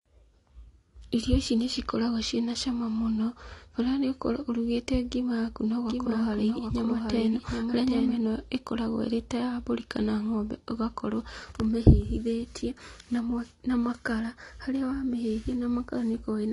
Irio ici nĩ cikoragwo ciĩna cama mũno, okorwo nĩ ũgũkorwo ũrugĩte ngima yaku na ũgakorwo ũharĩirie nyama ta ĩno harĩa nyama ĩno ĩkoragwo ĩrĩ ta ya mbũri kana ng'ombe ũgakorwo ũmĩhĩhithĩtie na makara harĩa wamĩhĩhia na makara nĩkoragwo ĩna